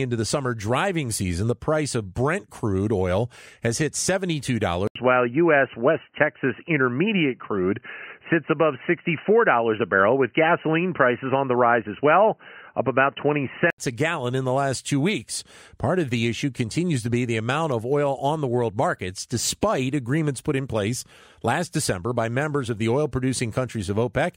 into the summer driving season, the price of Brent crude oil has hit $72, while U.S. West Texas intermediate crude sits above $64 a barrel, with gasoline prices on the rise as well up about 20 cents a gallon in the last two weeks. Part of the issue continues to be the amount of oil on the world markets, despite agreements put in place last December by members of the oil producing countries of OPEC